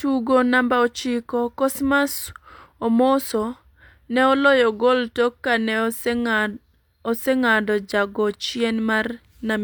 Jatugo namba ochiko ,Cosmas Omoso ne oloyo gol tok kane osenga'do ja go chien mar